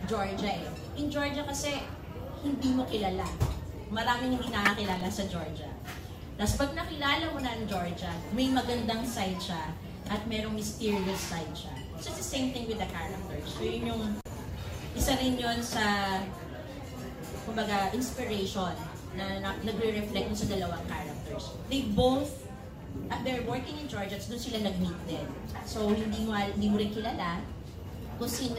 Georgia eh. In Georgia kasi, hindi mo kilala. Maraming hindi nakakilala sa Georgia. Tapos pag nakilala mo na ang Georgia, may magandang side siya at merong mysterious side siya. So it's the same thing with the characters. So yun yung, isa rin yun sa kumbaga, inspiration na, na nagre-reflect sa dalawang characters. They both, at they're working in Georgia, at doon sila nag-meet din. So, hindi mo, hindi mo rin kilala kung sino